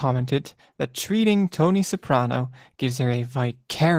commented that treating Tony Soprano gives her a vicarious